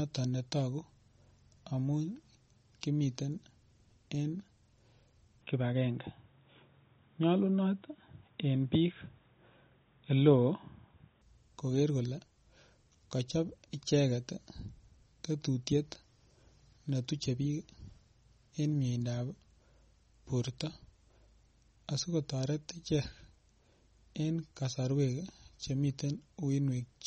noton netoku amun kimiten en kipagenge nyolunot en biik ole oo koker kole kachop icheget tetutiet netuche biik eng' mieindoab borto asikotoret ichek en kasarwek chemiten uinwek